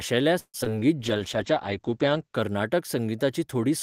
खाशेल्या संगीत जलशाच्या आयकुप्यांक कर्नाटक संगीताची थोडी